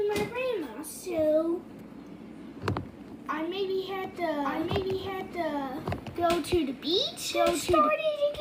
my grandma, so I maybe had to go to the beach and start it